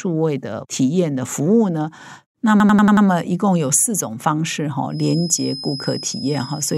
数位的体验的服务呢？那么一共有四种方式哈，连接顾客体验哈，所以这四